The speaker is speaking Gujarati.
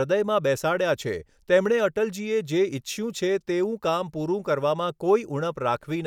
હૃદયમાં બેસાડ્યા છે, તેમણે અટલજીએ જે ઈચ્છ્યું છે તેવું કામ પૂરૂ કરવામાં કોઈ ઊણપ રાખવી